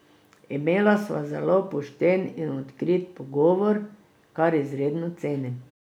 Imela sva zelo pošten in odkrit pogovor, kar izredno cenim.